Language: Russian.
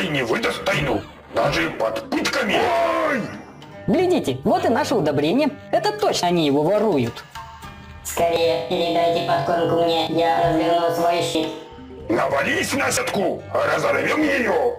не выдаст тайну. Даже под пытками! Ой! Глядите, вот и наше удобрение. Это точно они его воруют. Скорее, передайте подкормку мне, я разверну свой щит. Навались на сетку, разорвем ее!